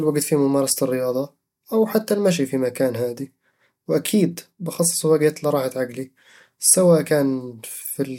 الوقت في ممارسة الرياضة أو حتى المشي في مكان هادي وأكيد بخصص وقت لراحة عقلي، سواء كان في